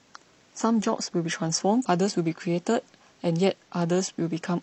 some jobs will be transformed others will be created and yet others will become